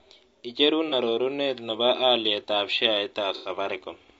Icherun arorunet ne po Alyetap sheaitap safaricom